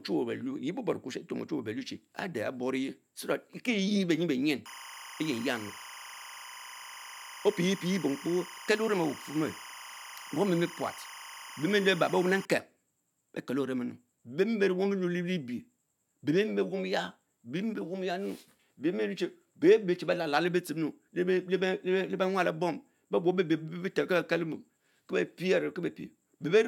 ochmueh belnu, yen kobor kubutie you etumo echuwe belun chie, adch aborige Kie yeh benjen tacnyin, berenyani Opich pich bomkpo ekel even exper bufun ume, bom ebebemeh prat bebeme laba be combele neem ben keleo wom ovem ennun bebbemeh bee won le letove, beh bee meh beh beh beh enne be lallah le med mual ebom, beh buobok be bentem kie beh pish ye ke beh piah, be benie